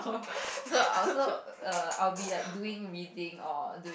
so I'll also err I will be like doing reading or doing